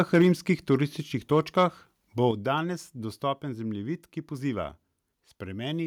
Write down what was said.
rimskih turističnih točkah bo od danes dostopen zemljevid, ki poziva: "Spremeni